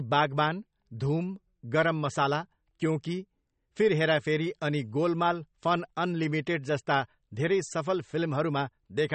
बागबान, धूम, गरम मसाला, क्यों की, फिर हेरा फेरी अनि Golmaal Fun Unlimited जस्ता धेरै सफल फिल्महरूमा देखा